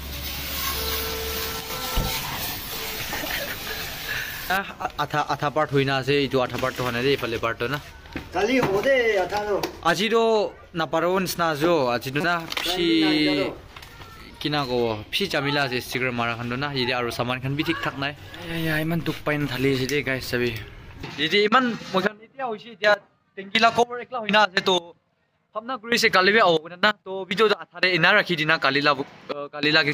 আঠা আঠা পাৰ্ট হৈ না আছে এইটো আঠা পাৰ্টটো হোৱা নাই দেই এইফালে পাৰ্টটো না কালি হ'ব দেই আঠাটো আজিতো নাপাৰ নিচিনা আছো আজিতো না ফি কিনা ক'ব ফি জামিলা আছে ষ্টিকাৰ মাৰাখনটো না এতিয়া আৰু চামানখন বি ঠিক ঠাক নাই ইমান দুখ পাই নাথালি আছে দেই গাই চাবি এতিয়া ইমান মইখন এতিয়া হৈছে এতিয়া টেংকিলা কভাৰ একলা হৈ না আছে তো हमना गुरु से काली भी आओगे ना तो वीडियो आधार इना रखी दी ना कालीला कालीला की